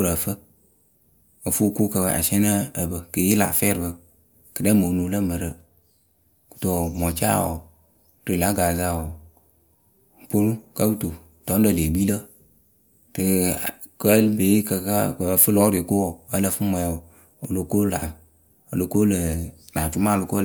koru ǝ fɨ. Ǝ fɨ o ko kɨ asiɛnɩ ǝ pǝ ke yee lä affaire pǝ kɨ rɛ ŋ poo nuŋ wǝ lǝ mǝrǝ. Kɨto wɔɔ mɔcaa wɔɔ, rǝ lǎ gaarǝ sa wɔɔ, ponu; Kǝ́ kɨto? Dɔŋrǝ lee kpii lǝ Rǝ kǝ́ e lǝŋ pe yee kɨ ǝ pǝ fɩ lɔrɩ o ko wɔɔ, wǝ́ ǝ lǝ fɩ mɔyǝ wɔɔ, o lóo ko o lo ko lǝ̈ acʊma o lo ko ǝ